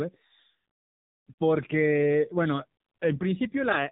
porque, bueno, en principio la